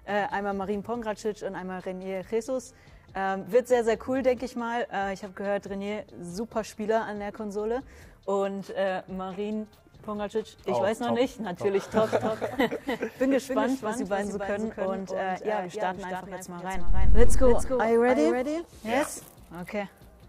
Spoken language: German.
Äh, einmal Marin Pongracic und einmal René Jesus. Ähm, wird sehr, sehr cool, denke ich mal. Äh, ich habe gehört, René, super Spieler an der Konsole. Und äh, Marin Pongracic, ich oh, weiß noch top, nicht, natürlich top. top. Bin gespannt, was die beiden so können. Und äh, ja, wir starten einfach jetzt mal rein. Let's go. Are you ready? Yes? Okay.